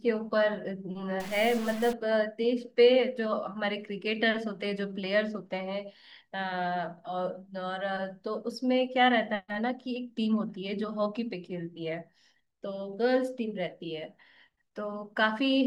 के ऊपर अ, है मतलब अ, देश पे जो हमारे क्रिकेटर्स होते हैं जो प्लेयर्स होते हैं अ, और, और अ, तो उसमें क्या रहता है ना कि एक टीम होती है जो हॉकी पे खेलती है तो गर्ल्स टीम रहती है तो काफी